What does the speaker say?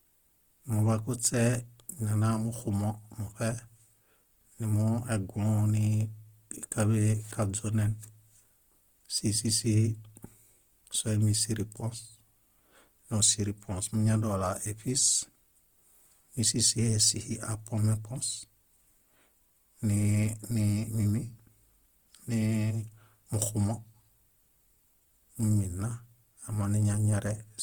Muḃeġuśe nanamuxumo muṗe numuegũlõ nii káḃe- kaźonen sísisihi sóimisiripuõs. Dõk siripuõs amiñadola éṗis nísisihesihi apuomepuõs nimuxumo. Mími nna amoniñañare